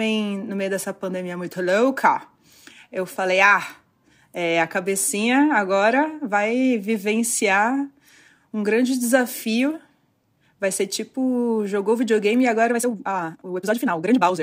também, no meio dessa pandemia muito louca, eu falei, ah, é, a cabecinha agora vai vivenciar um grande desafio. Vai ser tipo, jogou videogame e agora vai ser o, a, o episódio final, o grande Bowser